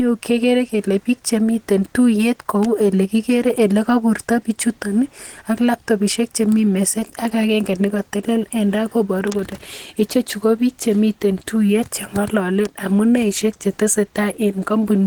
kekere kele pik chemiten tuiyet kou elekikere elekaiburto pichuton ak laptopishek chemi meset, ak agenge ne katelel en tai koboru kole ichechu ko pik chemitei tuiyet cheng'ololen amuneishek chetesetai eng kampuning'wai